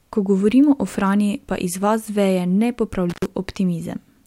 Ko govorimo o Franji, pa iz vas veje nepopravljiv optimizem.